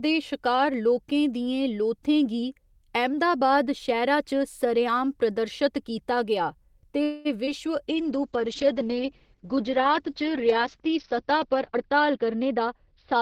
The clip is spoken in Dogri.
दे शकार लोकें दियें लोथें गी अहमदाबाद शैह्‌रा च सरेआम प्रदर्शत कीता गेआ ते विश्व हिंदू परिशद ने गुजरात च रियासती सतह पर हड़ताल करने दा